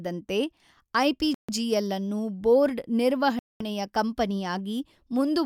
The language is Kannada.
ಐಪಿಜಿಎಲ್ ಅನ್ನು ಬೋರ್ಡ್ ನಿರ್ವಹಣೆಯ ಕಂಪನಿಯಾಗಿ